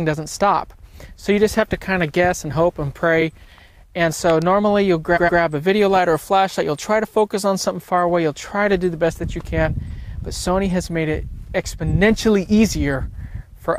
doesn't stop. So you just have to kind of guess and hope and pray. And so normally you'll grab a video light or a flashlight. You'll try to focus on something far away. You'll try to do the best that you can. But Sony has made it exponentially easier for